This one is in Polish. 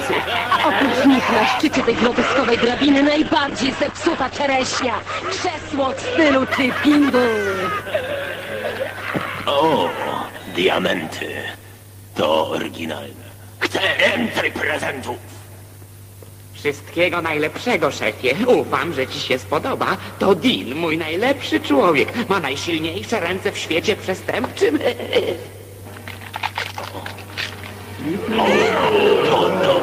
A oprócz nich na szczycie tej groteskowej drabiny najbardziej zepsuta czereśnia. Krzesło w stylu trippindu. O, diamenty. To oryginalne. Chcę więcej prezentów. Wszystkiego najlepszego, szefie. Ufam, że ci się spodoba. To Dean, mój najlepszy człowiek. Ma najsilniejsze ręce w świecie przestępczym. Podoba